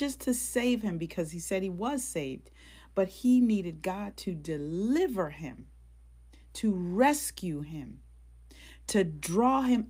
just to save him because he said he was saved, but he needed God to deliver him, to rescue him, to draw him